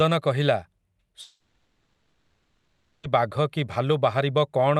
କହିଲା, ବାଘ କି ଭାଲୁ ବାହାରିବ କଅଣ